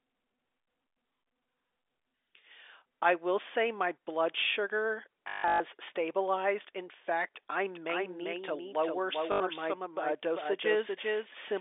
I will say my blood sugar has stabilized. In fact, I may need to lower some of my uh, dosages simply